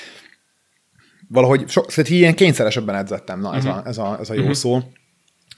valahogy so, szóval ilyen kényszeresebben edzettem, na ez, uh-huh. a, mhm. ez, a, ez a jó uh-huh. szó.